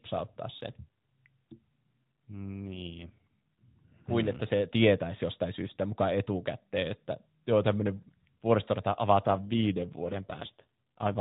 lipsauttaa sen. Niin. Kuin hmm. että se tietäisi jostain syystä mukaan etukäteen, että joo, tämmöinen vuoristorata avataan viiden vuoden päästä. Aivan